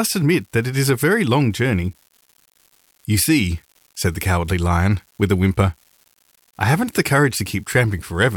must admit that it is a very long journey. You see, said the cowardly lion, with a whimper, I haven't the courage to keep tramping forever